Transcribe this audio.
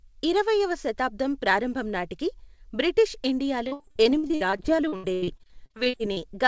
ఇరవైవ శతాబ్దం ప్రారంభం నాటికి, బ్రిటీష్ ఇండియాలో ఎనిమిది రాజ్యాలు ఉండేవి, వీటిని